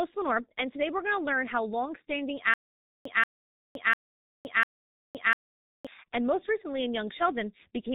host, Lenore, and today we're going to learn how long-standing and most recently in Young Sheldon, became